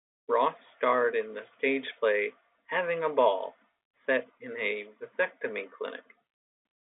Ross starred in the stage play "Having a Ball" set in a vasectomy clinic.